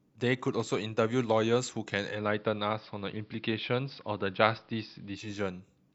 they could also interview lawyers who can enlighten us on the implications of the Justice's decision